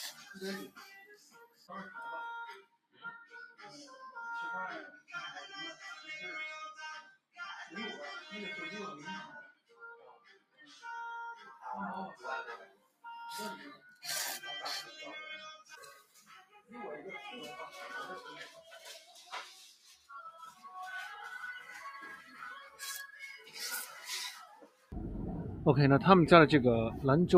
OK，那他们家的这个兰州